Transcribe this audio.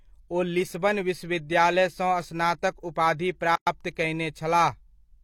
ओ Lisbon विश्वविद्यालयसँ स्नातक उपाधि प्राप्त कयने छलाह।